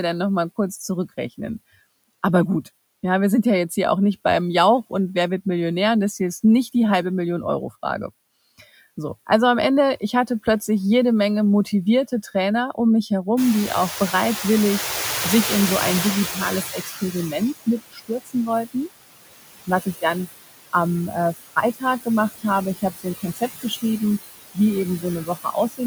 dann nochmal kurz zurückrechnen. Aber gut. Ja, wir sind ja jetzt hier auch nicht beim Jauch und wer wird Millionär. Und das hier ist nicht die halbe Million Euro Frage. So, also am Ende, ich hatte plötzlich jede Menge motivierte Trainer um mich herum, die auch bereitwillig sich in so ein digitales Experiment mitstürzen wollten was ich dann am äh, Freitag gemacht habe. Ich habe so ein Konzept geschrieben, wie eben so eine Woche aussehen